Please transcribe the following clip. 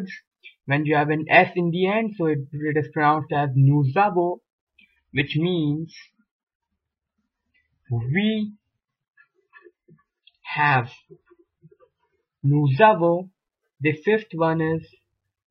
when you have an S in the end so it, it is pronounced as Nuzabo which means we have avons. the fifth one is